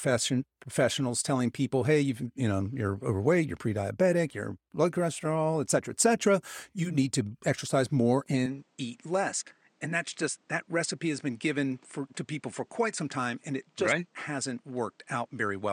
profession professionals telling people, "Hey, you've you know you're overweight, you're pre-diabetic, your blood cholesterol, et cetera, et cetera. You need to exercise more and eat less." and that's just that recipe has been given for to people for quite some time and it just right. hasn't worked out very well